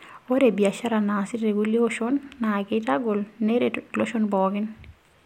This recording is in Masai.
Ore biashara naasi tekulie oshon naa keitagol neret loshon pookin.